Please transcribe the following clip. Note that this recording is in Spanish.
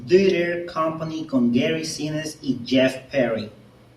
Theatre Company, con Gary Sinise y Jeff Perry.